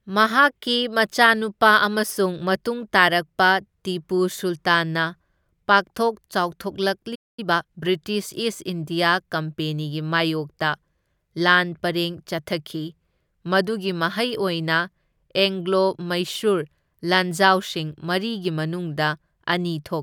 ꯃꯍꯥꯛꯀꯤ ꯃꯆꯥꯅꯨꯄꯥ ꯑꯃꯁꯨꯡ ꯃꯇꯨꯡ ꯇꯥꯔꯛꯄ ꯇꯤꯄꯨ ꯁꯨꯜꯇꯥꯟꯅ ꯄꯥꯛꯊꯣꯛ ꯆꯥꯎꯊꯣꯛꯂꯛꯂꯤꯕ ꯕ꯭ꯔꯤꯇꯤꯁ ꯏꯁ ꯏꯟꯗꯤꯌꯥ ꯀꯝꯄꯦꯅꯤꯒꯤ ꯃꯥꯢꯌꯣꯛꯇ ꯂꯥꯟ ꯄꯔꯦꯡ ꯆꯠꯊꯈꯤ, ꯃꯗꯨꯒꯤ ꯃꯍꯩ ꯑꯣꯏꯅ ꯑꯦꯡꯒ꯭ꯂꯣ ꯃꯩꯁꯨꯔ ꯂꯥꯟꯖꯥꯎꯁꯤꯡ ꯃꯔꯤꯒꯤ ꯃꯅꯨꯡꯗ ꯑꯅꯤ